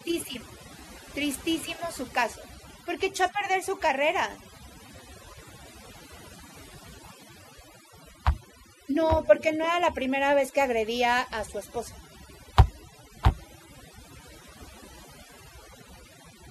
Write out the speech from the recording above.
tristísimo, tristísimo su caso, porque echó a perder su carrera. No, porque no era la primera vez que agredía a su esposa.